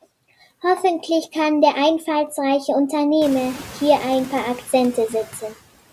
Hoffentlich kann der einfallsreiche Unternehmer hier ein paar Akzente setzen.